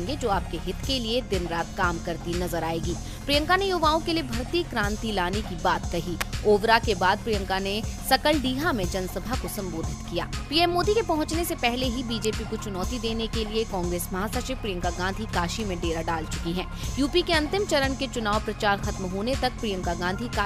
जो आपके हित के लिए दिन रात काम करती नजर आएगी प्रियंका ने युवाओं के लिए भर्ती क्रांति लाने की बात कही ओवरा के बाद प्रियंका ने सकल डीहा में जनसभा को संबोधित किया पीएम मोदी के पहुंचने से पहले ही बीजेपी को चुनौती देने के लिए कांग्रेस महासचिव प्रियंका गांधी काशी में डेरा डाल चुकी हैं। यूपी के अंतिम चरण के चुनाव प्रचार खत्म होने तक प्रियंका गांधी